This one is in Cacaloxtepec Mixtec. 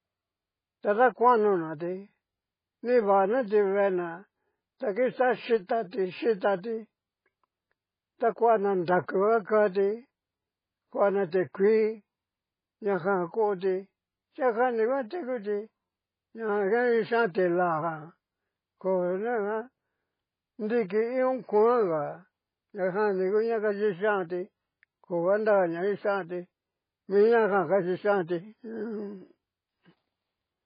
ta dakuanona ti nivanati vee na ta kixa yitati yitati ta kuana nraku ka kati kuana tikuii najan koti, niajanni nguan tekuti ñajan nguan kixan ti'la jan kona nguan nriki ion kuan ga ñajan ni nguan a kixanti koga nraka na kixanti miña jan akixanti.